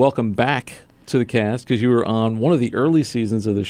welcome back to the cast because you were on one of the early seasons of the